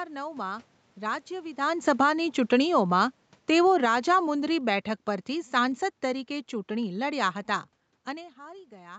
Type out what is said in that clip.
નવમાં, રાજ્ય વિધાનસભાની ચૂંટણીઓમાં તેઓ રાજામુંદ્રી બેઠક પરથી સાંસદ તરીકે ચૂંટણી લડ્યા હતા અને હારી ગયા